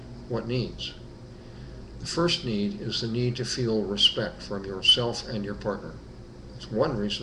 What needs? The first need is the need to feel respect from yourself and your partner. It's one reason